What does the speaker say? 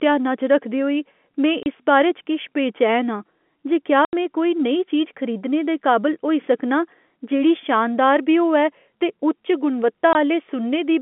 ध्याना च रखदे होई, में इस बारे च किश बेचैन आं जे क्या में कोई नेही चीज खरीदने दे काबल होई सकनां जेह्ड़ी शानदार बी होऐ ते उच्च गुणवत्ता आह्‌ले सुन्ने दी